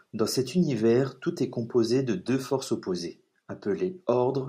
Dans cet univers, tout est composé de deux forces opposées, appelées Ordre